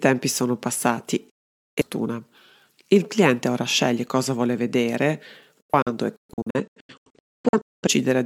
tempi sono passati e fortuna. Il cliente ora sceglie cosa vuole vedere, quando e come, può sempre decidere